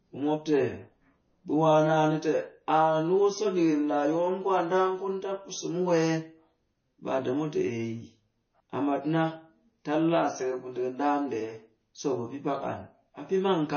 Ɓe mop te, ɓe waa naan ni te, aa niku so ɗikin laa yokom ku a ndaam tap ku so muw ee? Ɓe adamu te ei, a mat na tal laa sekep ku ndi ka ndaam ndee so ɓe pɨ pak an. A pɨ mang